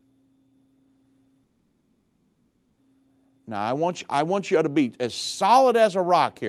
Now, I want, you, I want you to be as solid as a rock